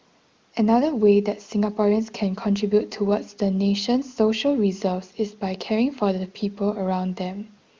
another way that Singaporeans can contribute towards the nation's social reserves is by caring for the people around them